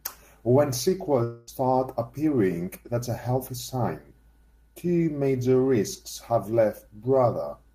'When sequels start appearing, that's a healthy sign... Two major risks have left Brother.